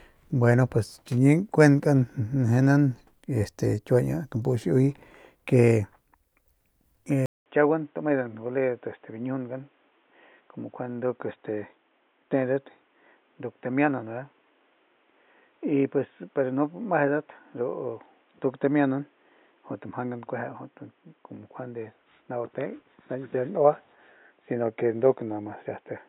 bueno pues chiñi nkuenkan njenan este kiua niña kampu xiiuy ke kiaguan tamjinan mjau baledat este biñujungat como njuande nduk este teedat teedat nduk tamianan verda y pues nup mejedat ru nduk tamianan jut mjangan kuejep jut njuande jut njuande nau te de ñkie nua si no ke nduk nomas